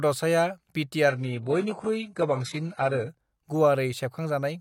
ब'ड'साया बीटीआरनि बयनिख्रुइ गोबांसिन आरो गुवारै सेबखांजानाय